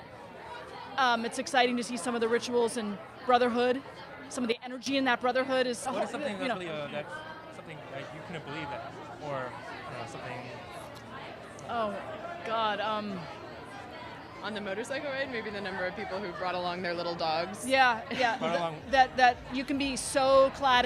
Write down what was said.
Um, it's exciting to see some of the rituals and brotherhood. Some of the energy in that brotherhood is what whole, is something that's you know, really uh, that's something that you couldn't believe that, or you know, something. Oh, God. Um, on the motorcycle ride, maybe the number of people who brought along their little dogs. Yeah, yeah. that that you can be so clad